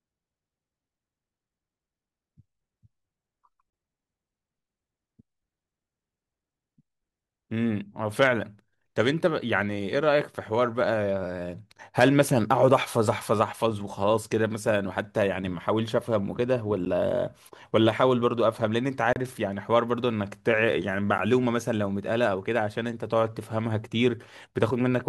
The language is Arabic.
امم اه فعلا طب انت ب- يعني ايه رأيك في حوار بقى هل مثلا اقعد احفظ احفظ احفظ وخلاص كده مثلا وحتى يعني ما احاولش افهم وكده ولا ولا احاول برضو افهم لان انت عارف يعني حوار برضو انك تع... يعني معلومة مثلا لو متقالة او كده عشان انت تقعد تفهمها كتير بتاخد منك